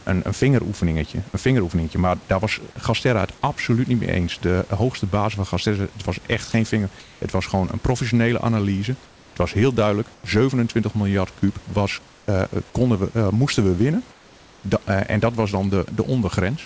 een, een, vingeroefeningetje, een vingeroefeningetje. Maar daar was Gasterra het absoluut niet mee eens. De hoogste baas van Gasterra, het was echt geen vinger. Het was gewoon een professionele analyse. Het was heel duidelijk, 27 miljard kuub was, konden we, moesten we winnen. en dat was dan de, de ondergrens.